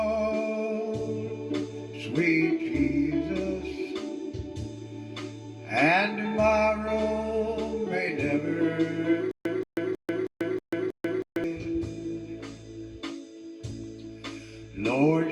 sweet Jesus, and tomorrow may never Lord,